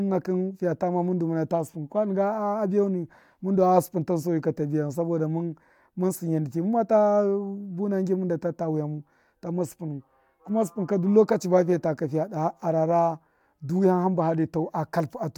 fiya ta ma mun du muna ta sṫpṫn kwa dṫnga a biyahu wiham tuwahṫka mun da a’a sṫpṫn tansoyi ka ta biyan saboda mun sṫnya ndṫ ti mun mata buna gyṫn mun data ta wihamu tamma sṫpṫnu kuma sṫpṫn ka duk lokochi ba fiye ta ka fiya daha arara ndyam hamba fiye tau a kalpṫ